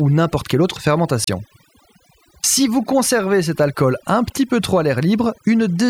ou n'importe quelle autre fermentation. Si vous conservez cet alcool un petit peu trop à l'air libre, une